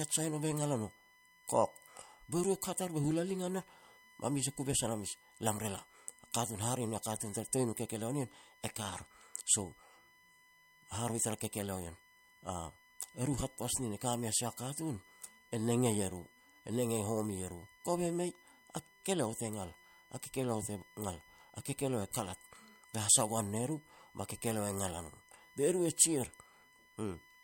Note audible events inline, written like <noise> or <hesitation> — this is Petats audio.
kat sai no be ngal a no, kok, be ru kat ar be ru hula lingan ar, ba mes e kubes e na mes, lam re la katun hare na katun te toi nu kekeleo ni ien, e kar so <hesitation> haroi tar kekeleo ien. A <hesitation> e ru hat pas nin a sia katun e nengei e ru, nenga home e ru kove mei, a kekeleo te ngal, a kekeleo te nagal, a kekeleo e kalat be hasagohan ne ru, ba kekeleo e ngal a no, be ru e jier, uum. <noise>